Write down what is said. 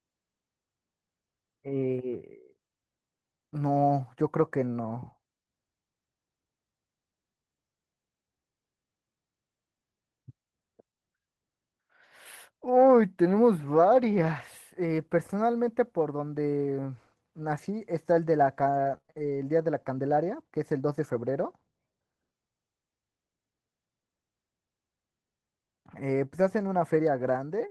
Eh, no, yo creo que no. Uy, tenemos varias. Eh, personalmente, por donde nací, está el de la ca- el Día de la Candelaria, que es el 2 de febrero. eh, pues hacen una feria grande,